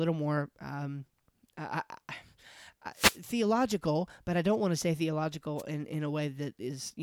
little more. Um, I, I, uh, theological, but I don't want to say theological in, in a way that is, you